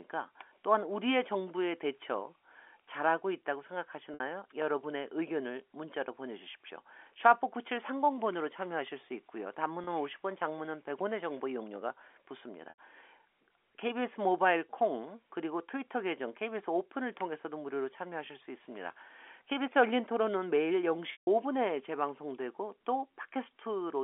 또한 우리의 정부의 대처 잘하고 있다고 생각하시나요? 여러분의 의견을 문자로 보내주십시오. 샤프 9730번으로 참여하실 수 있고요. 단문은 50원, 장문은 100원의 정보 이용료가 붙습니다. KBS 모바일 콩 그리고 트위터 계정 KBS 오픈을 통해서도 무료로 참여하실 수 있습니다. KBS 열린 토론은 매일 0시 5분에 재방송되고 또 팟캐스트로도